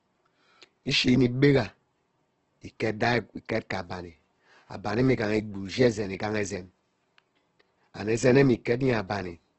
ishi ineep gweeghe iket dai iket ke abni, abni me igha igbi ushi ezen igha and ezeneme iket nye abani